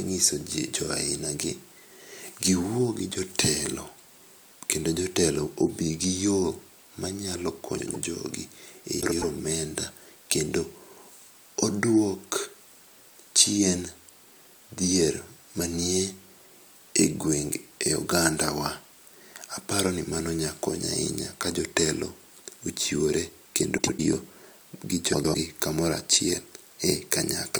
ng'iso ji aina gi mondo gi wuo gi jotelo kendo jotelo obi gi yo ma nya konyo jogi e yo omenda kendo odwog chien dhier ma ni e gwenge e oganda wa aparoni mano nya konyo ahinya ka jotelo ochiwore kendo tiyo gi jo gi ka moro achiel kanyakla.